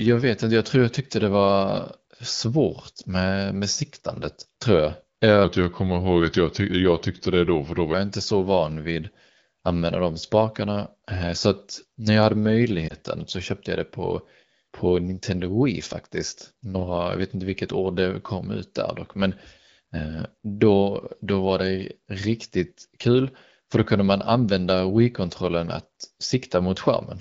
jag vet inte, jag tror jag tyckte det var svårt med, med siktandet, tror jag. Eh, att jag kommer ihåg att jag, tyck jag tyckte det då, för då var jag inte så van vid att använda de spakarna. Eh, så att när jag hade möjligheten så köpte jag det på, på Nintendo Wii faktiskt. Några, jag vet inte vilket år det kom ut där dock, men eh, då, då var det riktigt kul. För då kunde man använda Wii-kontrollen att sikta mot skärmen.